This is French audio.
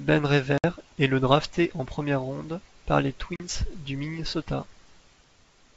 Ben Revere est le drafté en première ronde par les Twins du Minnesota.